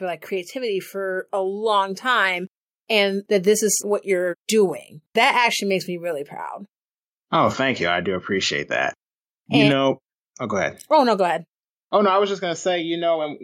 of like creativity for a long time and that this is what you're doing. That actually makes me really proud. Oh, thank you. I do appreciate that. And, you know, oh, go ahead. Oh, no, go ahead. Oh, no, I was just going to say, you know, and